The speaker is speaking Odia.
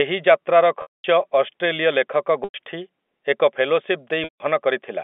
ଏହି ଯାତ୍ରାର ଖର୍ଚ୍ଚ ଅଷ୍ଟ୍ରେଲୀୟ ଲେଖକ ଗୋଷ୍ଠୀ ଏକ ଫେଲୋଶିପ୍ ଦେଇ ବହନ କରିଥିଲା ।